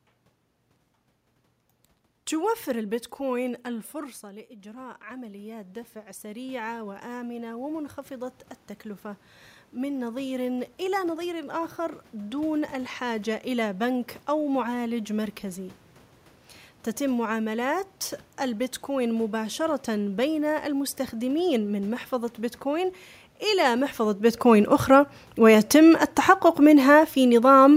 توفر البيتكوين الفرصة لإجراء عمليات دفع سريعة وآمنة ومنخفضة التكلفة من نظير إلى نظير آخر دون الحاجة إلى بنك أو معالج مركزي تتم معاملات البيتكوين مباشرة بين المستخدمين من محفظة بيتكوين إلى محفظة بيتكوين أخرى ويتم التحقق منها في نظام